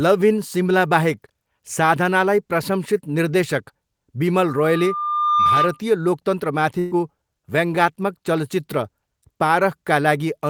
love in सिमलाबाहेक, साधनालाई प्रशंसित निर्देशक विमल रोयले भारतीय लोकतन्त्रमाथिको व्यङ्ग्यात्मक चलचित्र पारखका लागि